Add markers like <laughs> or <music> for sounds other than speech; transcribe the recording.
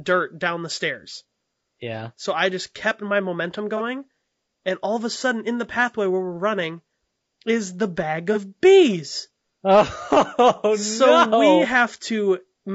dirt down the stairs. Yeah. So I just kept my momentum going, and all of a sudden, in the pathway where we're running, is the bag of bees. Oh, <laughs> so no. we have to